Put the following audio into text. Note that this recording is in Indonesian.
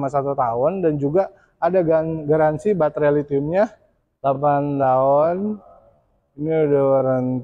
satu tahun dan juga ada garansi baterai lithiumnya 8 tahun. Ini udah